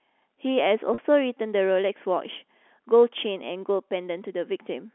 he has also return the Rolex watch gold chain and gold pendant to the victim